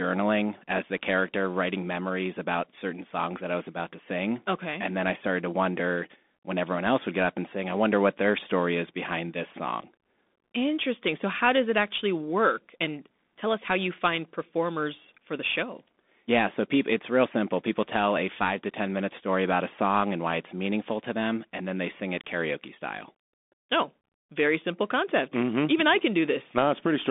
journaling as the character, writing memories about certain songs that I was about to sing. Okay. And then I started to wonder when everyone else would get up and sing, I wonder what their story is behind this song. Interesting. So, how does it actually work? And tell us how you find performers for the show. Yeah, so people it's real simple. People tell a five to 10 minute story about a song and why it's meaningful to them, and then they sing it karaoke style. Oh, very simple concept. Mm-hmm. Even I can do this. No, it's pretty